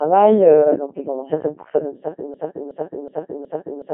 travailles. euh, donc dans certaines, pour certaines, certaines